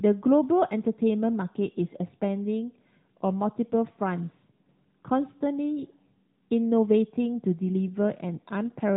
the global entertainment market is expanding on multiple fronts constantly innovating to deliver an unparalleled